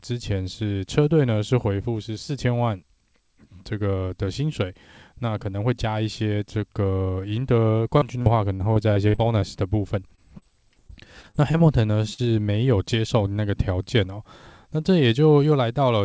之前是车队呢是回复是四千万这个的薪水，那可能会加一些这个赢得冠军的话，可能会在一些 bonus 的部分。那 Hamilton 呢是没有接受那个条件哦。那这也就又来到了，